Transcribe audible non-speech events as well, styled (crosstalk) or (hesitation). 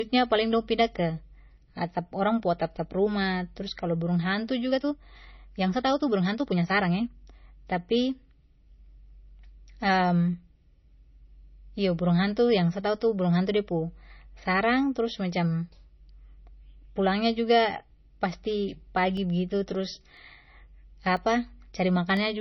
paling dong pindah ke atap, orang pu atap-atap ruma. Trus kalo burung hantu juga tu, yang sa tau tu burung hantu punya sarang e, tapi, (hesitation) iyo, burung hantu yang sa tau tu burung hantu de pu sarang trus macam pulangnya juga pasti pagi begitu, trus (hesitation) cari makannya